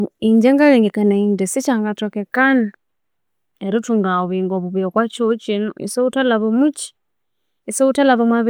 Ingye ngalhengekanaya indi sikyangathokekana erithunga obuyingo bubuya okwa kihugho kino isighuthalhaba omuki isighuthalhaba omwa